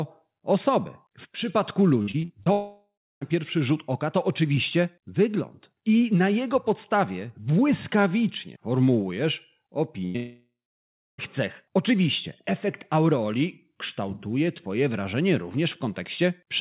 osoby. W przypadku ludzi to, na pierwszy rzut oka, to oczywiście wygląd. I na jego podstawie błyskawicznie formułujesz opinię cech. Oczywiście efekt aureoli kształtuje Twoje wrażenie również w kontekście